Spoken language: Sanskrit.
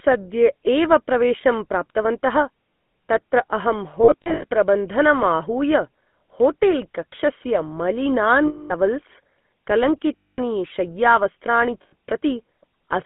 सद्य एव प्रवेशं प्राप्तवन्तः तत्र अहं होटेल्प्रबन्धनम् आहूय होटेल्कक्षस्य मलिनानि टवल्स्, कलङ्कितानि शय्यावस्त्राणि प्रति